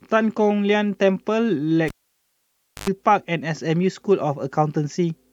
Tan Kong Tian Temple Park and S M U School of Accountancy